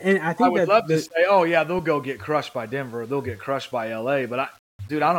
and I think I would love the, to say, oh yeah, they'll go get crushed by Denver, they'll get crushed by L.A., but I, dude, I